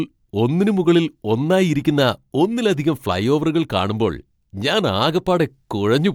ഒന്നിന് മുകളിൽ ഒന്നായി ഇരിക്കുന്ന ഒന്നിലധികം ഫ്ളൈ ഓവറുകൾ കാണുമ്പോൾ ഞാൻ ആകപ്പാടെ കുഴഞ്ഞു